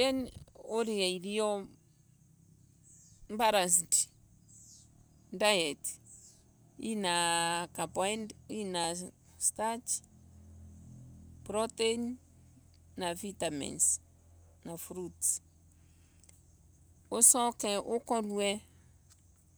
urie irio balanced diet ina carbohydrae Ina stach. protein na vitamins na fruits. usoke ukorue